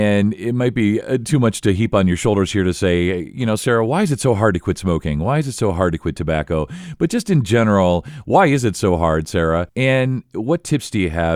And it might be uh, too much to heap on your shoulders here to say, you know, Sarah, why is it so hard to quit smoking? Why is it so hard to quit tobacco? But just in general, why is it so hard, Sarah? And what tips do you have,